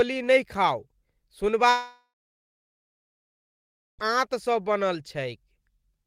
गोली नहि खाउ। सुनबामे आंतसँ बनल छैक।